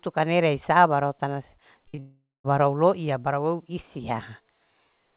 kane reise baru tanase hidu tabarau louiya barau isiha